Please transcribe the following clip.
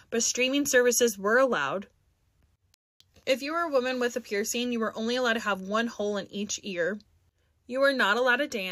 but streaming services were allowed. If you were a woman with a piercing, you were only allowed to have one hole in each ear. You are not allowed to dance